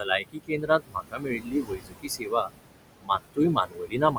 भलायकी केंद्रांत म्हाका मेळिल्ली वैजकी सेवा मात्तूय मानवली ना